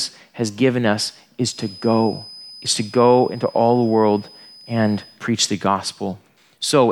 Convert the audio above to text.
has given us is to go, is to go into all the world and preach the gospel. So,